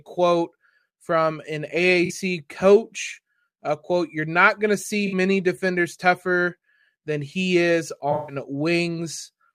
quote from an AAC coach. A quote, you're not going to see many defenders tougher than he is on wings.